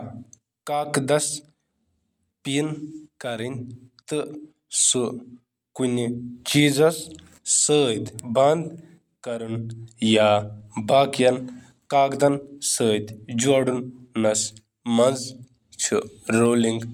کاغذ پِن کرُن تہٕ باقی کاغذن سۭتۍ منسلک